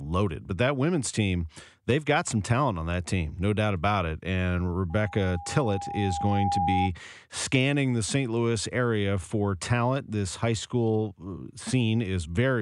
loaded. But that women's team, they've got some talent on that team, no doubt about it. And Rebecca Tillett is going to be scanning the St. Louis area for talent. This high school uh, scene is very,